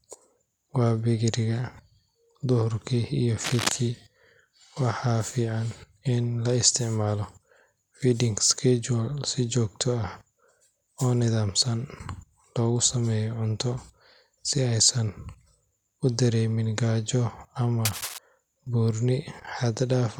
waaberiga, duhurkii iyo fiidkii. Waxaa fiican in la isticmaalo feeding schedule si joogto ah oo nidaamsan loogu sameeyo cunto si aysan u dareemin gaajo ama buurni xad dhaaf